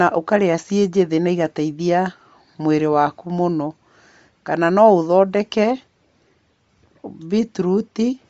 na ũkarĩa ci njĩthĩ na igateithia mwĩrĩ waku mũno. Kana no ũthondeke mbitiruti